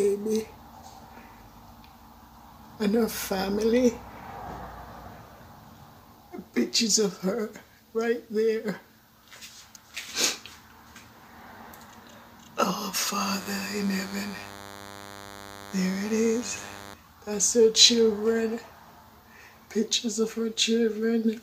baby and her family pictures of her right there. Oh, Father in heaven, there it is. That's her children. Pictures of her children,